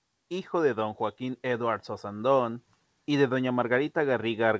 Hijo de don Joaquín Edwards Ossandón y de doña Margarita Garriga